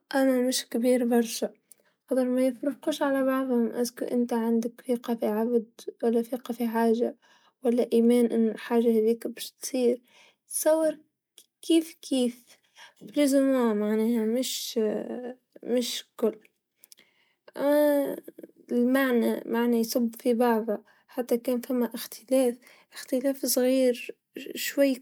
أما مش كبير أما برشا خاطرش ميفرقوش مع بعضهم اذا أنت عندك ثقه في عبد و لا ثقه في حاجه و لا إيمان أنو الحاجه هاديك باش تصير نتصور كيف كيف، زايد ناقص يعني مش الكل المعني معنى يصب في بعضه، حتى كان فما إختلاف، إختلاف صغير شويكا